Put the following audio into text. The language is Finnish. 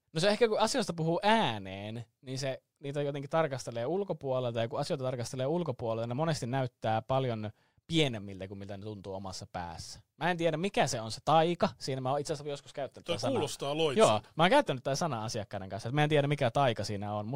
No se ehkä kun asioista puhuu ääneen, niin se, niitä jotenkin tarkastelee ulkopuolelta, ja kun asioita tarkastelee ulkopuolelta, ne monesti näyttää paljon pienemmiltä kuin miltä ne tuntuu omassa päässä. Mä en tiedä, mikä se on se taika. Siinä mä oon itse asiassa joskus käyttänyt tätä sanaa. kuulostaa loitsun. Joo, mä oon käyttänyt tätä sanaa asiakkaiden kanssa, että mä en tiedä, mikä taika siinä on, mutta